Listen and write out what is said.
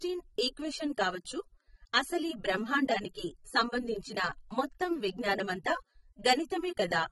Stein equation కావొచ్చు, అసలీ బ్రహ్మాండానికి సంబంధించిన మొత్తం విజ్ఞానమంతా గణితమే కదా.